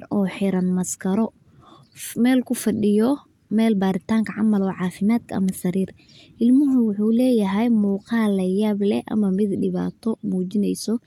oo xiran maskaro meel kufadiyo meel baritank camal oo cafimaad ama sarirta,